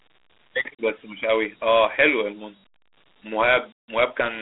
فليكس بس مش قوي اه حلو الموند مهاب مهاب كان